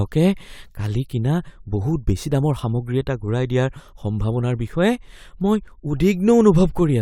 গ্ৰাহকে কালি কিনা বহুত বেছি দামৰ সামগ্ৰী এটা ঘূৰাই দিয়াৰ সম্ভাৱনাৰ বিষয়ে মই উদ্বিগ্ন অনুভৱ কৰি